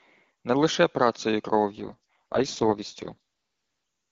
– не лише працею і кров'ю, а й совістю